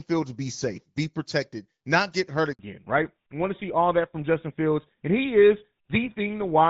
Fields be safe, be protected, not get hurt again, right? We want to see all that from Justin Fields, and he is the thing to watch